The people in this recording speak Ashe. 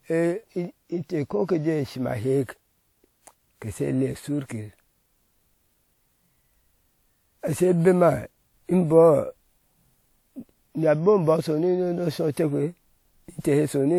e in inte koke jee shima hɛɛk ke she le shurkir ashe bema embɔ na bombɔ a shono shoi otekpe inte he shoni